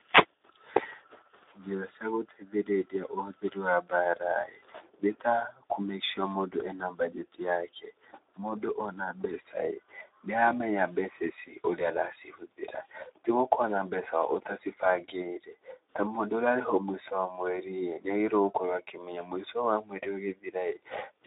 Njĩra cia gũteithĩrĩria ũhũthĩri wa mbara-ĩ nĩta kũ make sure mũndũ ena mbanjeti yake. Mũndũ ona mbeca-ĩ, nĩaramenya mbeca ici ũrĩa aracihũthĩra, tigũkorwo na mbeca ũtacibangĩire. Ta mũndũ ũrarĩhwo mũico wa mweri-ĩ nĩagĩrĩirwo gũkorwo akĩmenya mũico wa mweri ũgĩthira-ĩ,